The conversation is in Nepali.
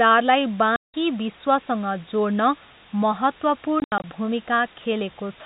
बजारलाई बाँकी विश्वसँग जोड्न महत्त्वपूर्ण भूमिका खेलेको